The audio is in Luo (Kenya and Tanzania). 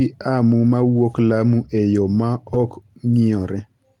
gi Amu mawuok Lamu e yo ma ok ng’iyore.